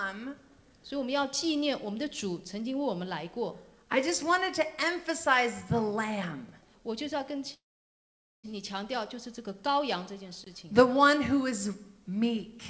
所以我们要纪念我们的主曾经为我们来过。I just wanted to emphasize the Lamb。我就是要跟你强调，就是这个羔羊这件事情。The one who is meek。